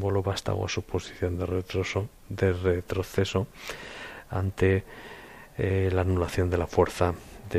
bolo o a su posición de retroceso, ante eh, la anulación de la fuerza